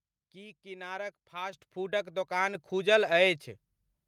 की किनारक फास्ट फूडक दोकान खुजल अछि?